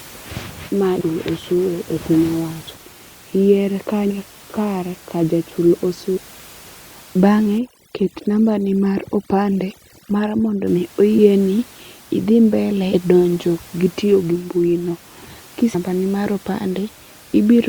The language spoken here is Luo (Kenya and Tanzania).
mar chul oshuru e piny owacho, yier kanyo kar kajochul oshuru, bange' ket nambani mar opande mar mondo mi oyieni ithi mbele e donjo gi tiyo gi mbuino, kiseketo nambanino mar opande ibiro